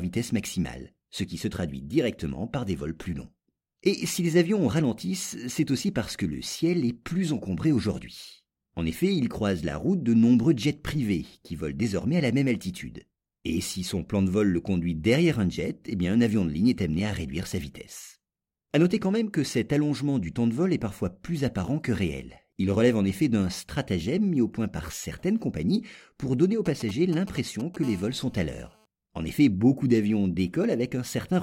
vitesse maximale, ce qui se traduit directement par des vols plus longs. Et si les avions ralentissent, c'est aussi parce que le ciel est plus encombré aujourd'hui. En effet, ils croisent la route de nombreux jets privés qui volent désormais à la même altitude. Et si son plan de vol le conduit derrière un jet, eh bien un avion de ligne est amené à réduire sa vitesse. À noter quand même que cet allongement du temps de vol est parfois plus apparent que réel. Il relève en effet d'un stratagème mis au point par certaines compagnies pour donner aux passagers l'impression que les vols sont à l'heure. En effet, beaucoup d'avions décollent avec un certain